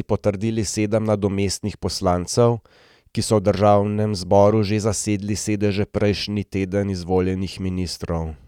potrdili sedem nadomestnih poslancev, ki so v državnem zboru že zasedli sedeže prejšnji teden izvoljenih ministrov.